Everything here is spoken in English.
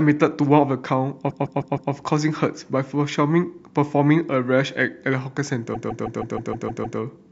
admitted to one of the count of causing hurt by performing a rash act at a hawker centre